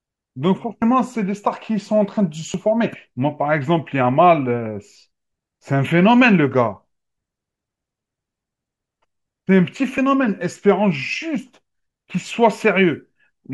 Donc forcément, c'est des stars qui sont en train de se former. Moi, par exemple, il y a un mal, c'est un phénomène, le gars. C'est un petit phénomène, espérant juste qu'il soit sérieux.